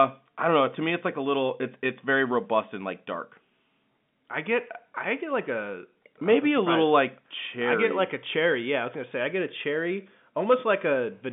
I don't know. To me, it's like a little. It's it's very robust and like dark. I get I get like a maybe a little like cherry. I get like a cherry. Yeah, I was gonna say I get a cherry, almost like a